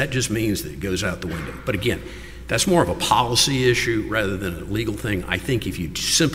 that just means that it goes out the window but again that's more of a policy issue rather than a legal thing i think if you simply